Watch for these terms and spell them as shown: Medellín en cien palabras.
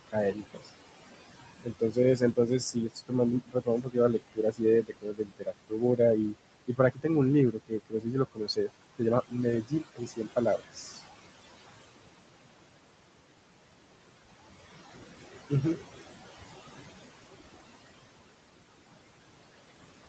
académicas. Entonces, entonces sí, estoy tomando, retomando un poquito la lectura así de, de cosas de literatura y, y por aquí tengo un libro que, que no sé si lo conoces, que se llama Medellín en cien palabras. Ujú.